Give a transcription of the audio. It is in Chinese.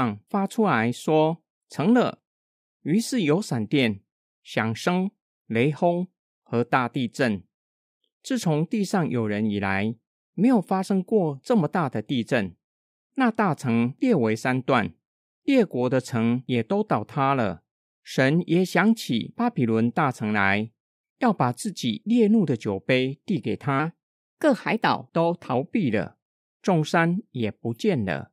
上发出来说：“成了。”于是有闪电、响声、雷轰和大地震。自从地上有人以来，没有发生过这么大的地震。那大城列为三段。列国的城也都倒塌了，神也想起巴比伦大城来，要把自己烈怒的酒杯递给他。各海岛都逃避了，众山也不见了。